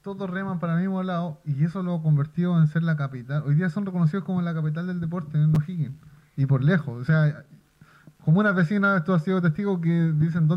todos reman para el mismo lado y eso lo ha convertido en ser la capital. Hoy día son reconocidos como la capital del deporte en O'Higgins y por lejos. O sea, como una vecina, tú has sido testigo que dicen dónde